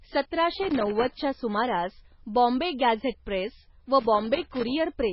सतराशे नव्वद च्या सुमारास बॉम्बे गॅझेट प्रेस व बॉम्बे कुरिअर